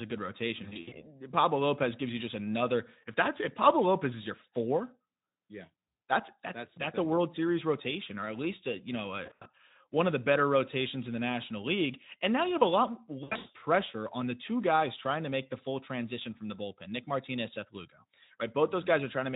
a good rotation. He, Pablo Lopez gives you just another. If that's if Pablo Lopez is your four, yeah, that's that's that's, that's a World Series rotation, or at least a you know a, a, one of the better rotations in the National League. And now you have a lot less pressure on the two guys trying to make the full transition from the bullpen Nick Martinez, Seth Lugo, right? Both those mm-hmm. guys are trying to